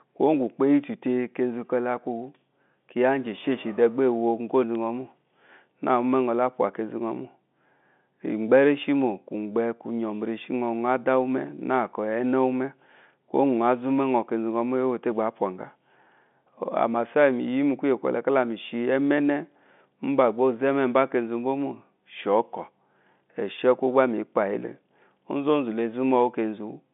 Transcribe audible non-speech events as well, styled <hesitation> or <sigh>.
Kwuwó ŋgwù ùkpò e yítù tee, kenzu kɛlɛ a kwu kyiya íŋgyì èshêshì dɛɛ gbá e wo ŋgó <unintelligible> mô, nâ úmɛ́ ŋɔ lá pwà kenzu ŋɔ mô, ìmgbɛ́ réshí mò, kwùmgbɛ kwu nyɔ̀ mu reshí ŋɔ, uŋɔ ádá úwù úwù úmɛ́ nâ kɔ ɛ́nɛ́ úwù úmɛ́. Kwuwó ŋgwù ŋá zɔ́ úmɛ́ ŋɔ kenzu ŋɔ mô, eé wo tê gbà ǎ pwá ŋgá? <hesitation> amàsa íyì mì yi yí mu kwuyè kwɔlɛ, kála mì shi ɛ́mɛ́nɛ́, úmbà gbà ɔ́ɔ zɔ́ ɛ́mɛ́ɛ mbá kenzu mbó mô, shɔ̌kɔ̀, ɛ̀shɛ́kwú gbá mǐ kpà yí le. Ónzónzù le zɔ́ úmɛ́ɛ wú kenzu wú,